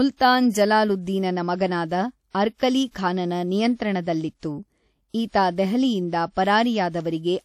ಮುಲ್ತಾನ್ ಜಲಾಲುದ್ದೀನನ ಮಗನಾದ ಅರ್ಕಲೀ ಖಾನನ ನಿಯಂತ್ರಣದಲ್ಲಿತ್ತು, ಈತ ದೆಹಲಿಯಿಂದ ಪರಾರಿಯಾದವರಿಗೆ